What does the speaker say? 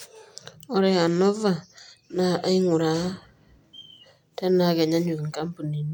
ore ANOVA naa aing'uraa tenaa kenyaanyuk inkampunini.